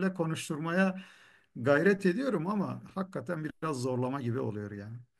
konuşturmaya gayret ediyorum ama hakikaten biraz zorlama gibi oluyor yani.